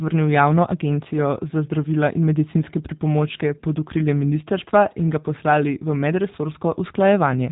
vrnil javno agencijo za zdravila in medicinske pripomočke pod okrilje ministrstva, in ga poslali v medresorsko usklajevanje.